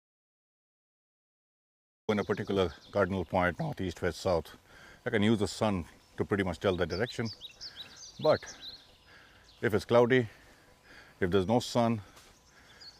in a particular cardinal point, north, east, west, south, I can use the sun to pretty much tell the direction. But if it's cloudy, if there's no sun,